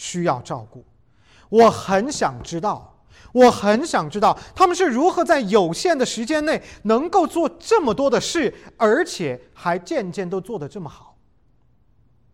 需要照顾，我很想知道，我很想知道他们是如何在有限的时间内能够做这么多的事，而且还渐渐都做得这么好。